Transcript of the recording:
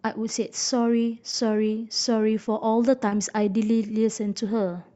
I would say sorry sorry sorry for all the times I did listen to her